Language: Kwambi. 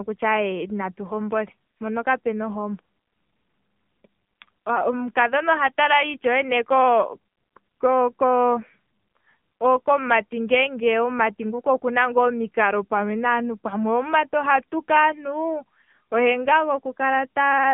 kutya natu hombole, mpono kapuna ohombo, omukadhona oha tala itshewe ko- ko- ko komutangi nguka ngele okuna ngaa omikalo, pamwe omumati ohatuku aantu nenge ohe ngaa goku kala